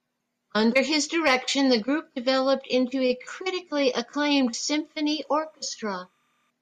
Under his direction the group developed into a critically acclaimed symphony orchestra.